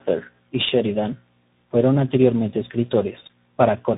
y Sheridan fueron anteriormente escritores para "Corner